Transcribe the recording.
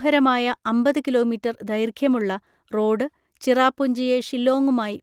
മനോഹരമായ അമ്പത് കിലോമീറ്റർ ദൈർഘ്യമുള്ള റോഡ് ചിറാപുഞ്ചിയെ ഷില്ലോംഗുമായി